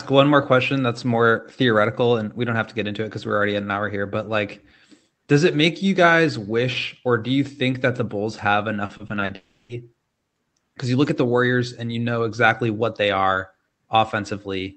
one more question that's more theoretical and we don't have to get into it because we're already at an hour here, but like does it make you guys wish or do you think that the Bulls have enough of an identity? Cuz you look at the Warriors and you know exactly what they are offensively